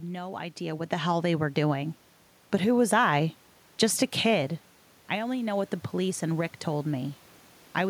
no idea what the hell they were doing. But who was I? Just a kid. I only know what the police and Rick told me. I